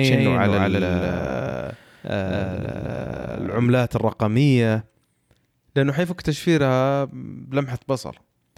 تشين وعلى العملات الرقميه لانه حيفك تشفيرها بلمحه بصر